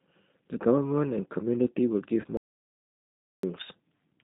the government and community will give more individuals